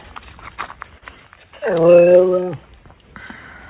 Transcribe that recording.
응,